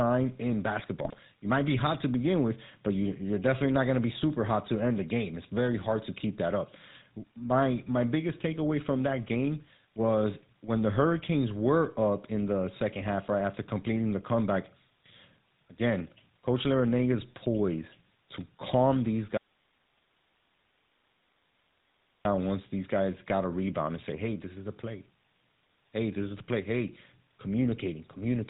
sign in basketball. You might be hot to begin with, but you, you're definitely not going to be super hot to end the game. It's very hard to keep that up. My, my biggest takeaway from that game was when the Hurricanes were up in the second half, right after completing the comeback, again, Coach Larrañaga's poise to calm these guys down once these guys got a rebound and say, hey, this is the play. Hey, this is the play. Hey, communicating, communicating,